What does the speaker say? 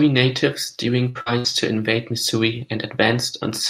Missouri-native Sterling Price to invade Missouri and advance on